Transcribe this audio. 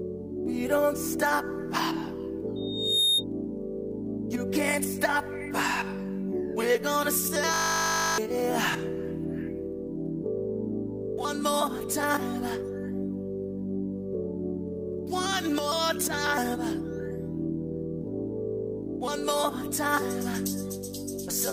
we don't stop. You can't stop. We're gonna celebrate one more time one more time. One more time. A